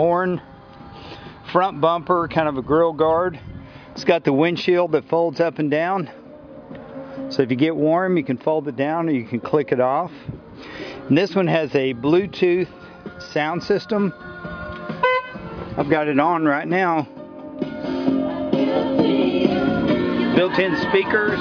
horn, front bumper, kind of a grill guard. It's got the windshield that folds up and down. So if you get warm, you can fold it down or you can click it off. And this one has a Bluetooth sound system. I've got it on right now built-in speakers.